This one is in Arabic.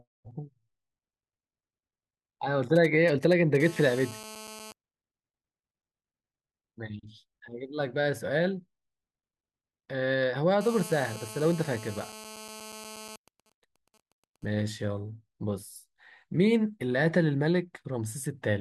انا قلت لك ايه قلت لك انت جيت في لعبتي ماشي هجيب لك بقى سؤال آه هو يعتبر سهل بس لو انت فاكر بقى ماشي يلا بص مين اللي قتل الملك رمسيس الثالث